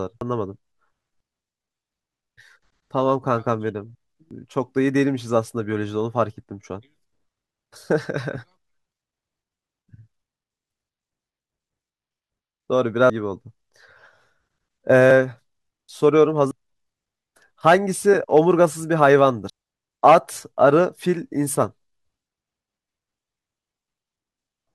anlamadım. Tamam kankam Evet. benim. Çok da iyi değilmişiz aslında biyolojide onu fark ettim şu an. Doğru biraz gibi oldu. Ee, soruyorum hazır Hangisi omurgasız bir hayvandır? At, arı, fil, insan.